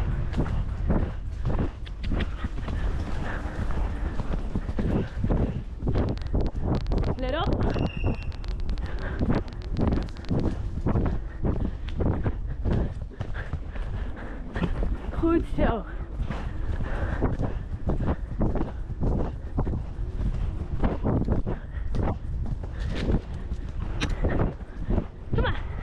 Let op. Goed zo.